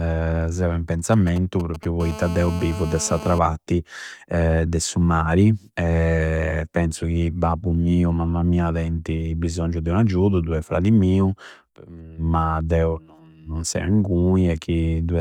seu in penzamentu propriu poitta deu bivu de s'attra patti de su mari pensu che babbu miu e mamma mia teinti bisongiu de unu aggiudu du è fradi miu, ma deu non seu ingui e chi du